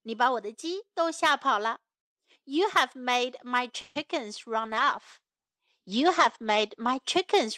你把我的鸡都吓跑了。You have made my chickens run off. You have made my chickens